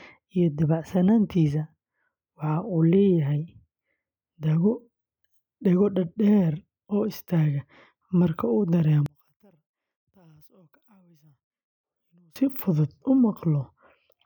iyo dabacsanaantiisa, waxa uu leeyahay dhago dhaadheer oo istaagta marka uu dareemo khatar, taas oo ka caawisa in uu si fudud u maqlo